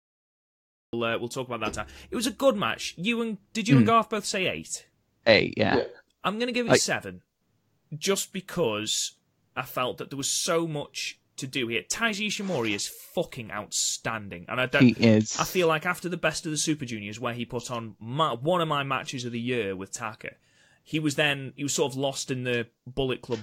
we'll uh, we'll talk about that. It was a good match. You and did you mm. and hmm. Garth both say eight? Eight, yeah. yeah. I'm gonna give it seven, just because I felt that there was so much to do here. Taiji Ishimori is fucking outstanding, and I don't. He is. I feel like after the best of the Super Juniors, where he put on my, one of my matches of the year with Taka, he was then he was sort of lost in the Bullet Club